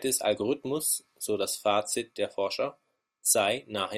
des Algorithmus, so das Fazit der Forscher, sei „nahe